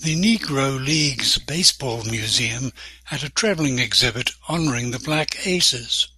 The Negro Leagues Baseball Museum had a traveling exhibit honoring the Black Aces.